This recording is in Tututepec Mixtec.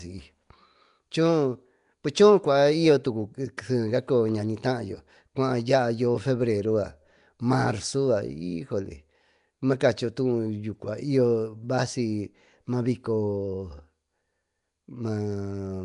siy coocua y yo tucu seeca coyo ñani taayo cuaa yaa yo febrero yucua marzo yucuaa mayo ma cachio tuún y yo vasi maa bico